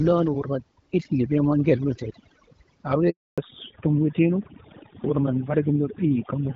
dumnannu wurŋan ile bee ger mirtee ti, aa wir halas tunuŋgutuu nu wurŋan barigin ner eyin kaŋgu